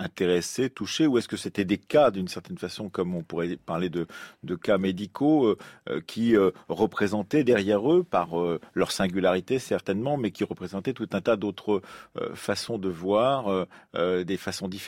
intéressé, touché, ou est-ce que c'était des cas d'une certaine façon, comme on pourrait parler de, cas médicaux, qui représentaient derrière eux, par leur singularité certainement, mais qui représentaient tout un tas d'autres façons de voir, des façons